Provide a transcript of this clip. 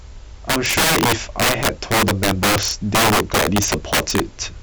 I'm sure if I had told the members they would gladly support it